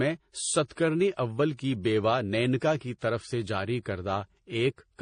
میں، ساتکرنی اول کی بیوہ نیَنکا کی طرف سے جاری کردہ ایک